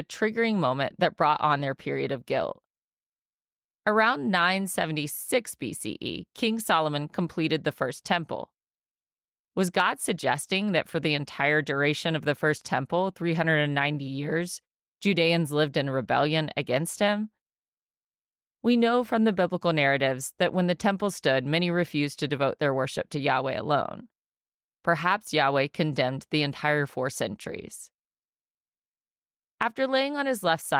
triggering moment that brought on their period of guilt. Around 976 BCE, King Solomon completed the First Temple. Was God suggesting that for the entire duration of the First Temple, 390 years, Judeans lived in rebellion against him? We know from the biblical narratives that when the temple stood, many refused to devote their worship to Yahweh alone. Perhaps Yahweh condemned the entire four centuries. After laying on his left side